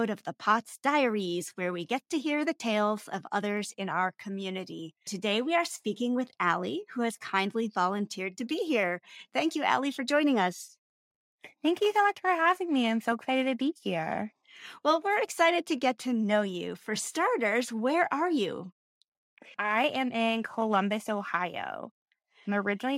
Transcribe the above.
of the POTS Diaries where we get to hear the tales of others in our community. Today we are speaking with Allie, who has kindly volunteered to be here. Thank you, Allie, for joining us. Thank you so much for having me. I'm so excited to be here. Well, we're excited to get to know you. For starters, where are you? I am in Columbus, Ohio. I'm originally